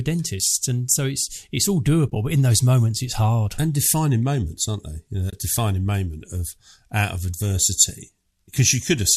a dentist and so it's it's all doable but in those moments it's hard and defining moments aren't they you know that defining moment of out of adversity because you could have